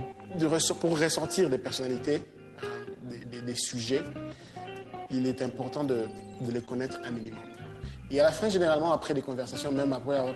de, pour ressortir des personnalités, des, sujets, il est important de, les connaître un minimum. Et à la fin, généralement, après des conversations, même après avoir